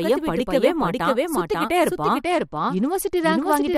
பக்கத்து வீட்டு பையன் படிக்கவே மாட்டான் சுத்திகிட்டே இருப்பான் யூனிவர்சிட்டி ரேங்க்